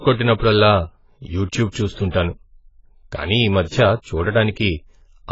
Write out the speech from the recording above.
కొట్టినప్పుడల్లా YouTube చూస్తుంటాను. కానీ ఈమధ్య చూడటానికి